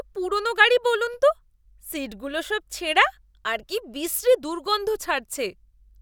পুরনো গাড়ি বলুন তো! সীটগুলো সব ছেঁড়া আর কী বিশ্রী দুর্গন্ধ ছাড়ছে!